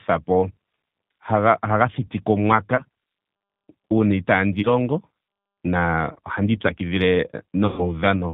kutha po- ohaga ohaga thitike omwaka uuna itaandi longo na ohandii pyakidhile nomaudhano